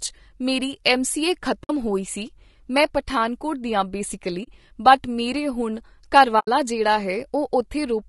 'ਚ ਮੇਰੀ M C A ਖ਼ਤਮ ਹੋਈ ਸੀ ਮੈਂ ਪਠਾਨਕੋਟ ਦੀ ਹਾਂ ਬੇਸਿਕੀਲੀ ਬਟ ਮੇਰੇ ਹੁਣ ਘਰਵਾਲਾ ਜਿਹੜਾ ਹੈ ਉਹ ਉੱਥੇ ਰੋਪੜ